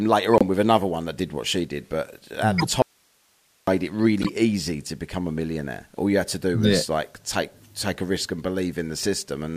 later on with another one that did what she did, but at mm. the hmm. made it really easy to become a millionaire. All you had to do was yeah. like take take a risk and believe in the system